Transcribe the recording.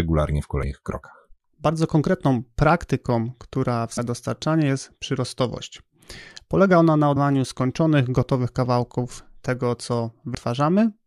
regularnie w kolejnych krokach. Bardzo konkretną praktyką, która wspiera dostarczanie, jest przyrostowość. Polega ona na oddawaniu skończonych, gotowych kawałków tego, co wytwarzamy,